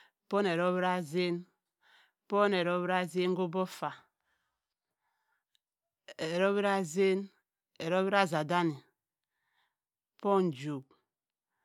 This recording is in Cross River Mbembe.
Pon-erobh-okuma-nchen. Pon-erobh-okuma-nchen-obok-nfa. Erobh-okuma-nchen. Erobh-okuma-nchen-wane. Pon-ijobh.